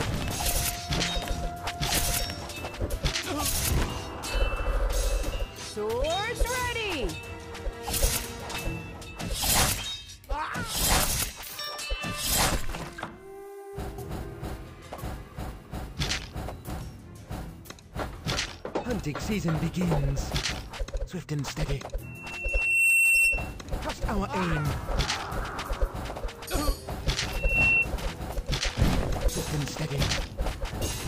hunting season begins. Swift and steady. Trust our aim. Swift and steady.